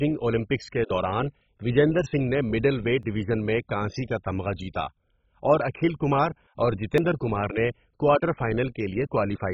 Olympics کے دوران وجیندر سنگھ نے مڈل ویٹ ڈویژن میں کانسی کا تمغہ جیتا، اور اکھل کمار اور جتیندر کمار نے کوارٹر فائنل کے لیے کوالیفائی